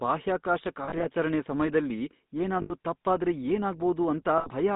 ಬಾಹ್ಯಾಕಾಶ ಕಾರ್ಯಾಚರಣೆಯ ಸಮಯ್ದಲ್ಲಿ ಏನಾದ್ರೂ ತಪ್ಪಾದ್ರೆ ಏನಾಗ್ಬೋದು ಅಂತ ಭಯ